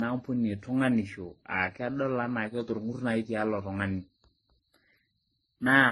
tunganisho, kedol enaa keeta olng'ur nai tialo tungani naa